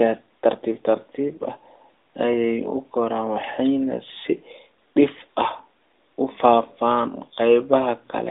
tartiib tartiib ah ayey u koraan waxayna si dhif ah ugu faafaan qaybaha kale